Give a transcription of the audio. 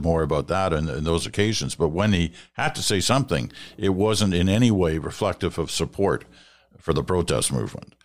more about that in, in, those occasions. But when he had to say something, it wasn't in any way reflective of support for the protest movement.